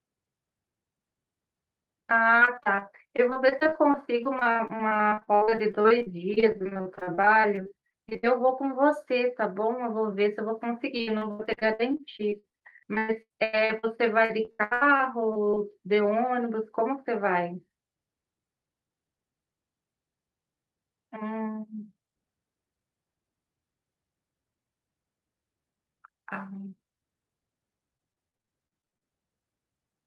Ah, tá. Eu vou ver se eu consigo uma, uma folga de dois dias do meu trabalho e daí eu vou com você, tá bom? Eu vou ver se eu vou conseguir, eu não vou ter garantir. Mas é, você vai de carro, de ônibus, como que você vai? Hum.